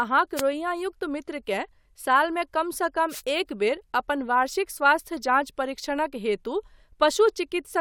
अहाँक रोइआँयुक्त मित्रकेँ सालमे कमसँ कम एकबेर अपन वार्षिक स्वास्थ्य जाँच परिक्षणक हेतु पशु चिकित्सकक